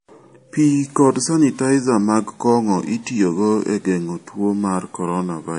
Pi kod sanitizer mag kong'o itiyogo e geng'o tuo mar coronavirus.